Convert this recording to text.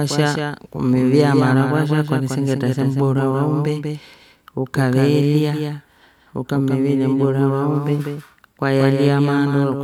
kwasha kwamevyaa mara kwasha kwanesengetra se mbora wa umbe ukaveelya, ukameveelya mbora wa umbe kwa ilyaa mando